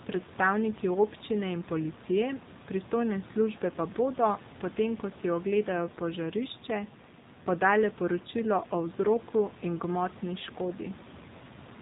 predstavniki občine in policije, pristojne službe pa bodo, potem ko si ogledajo požarišče, podale poročilo o vzroku in gmotni škodi.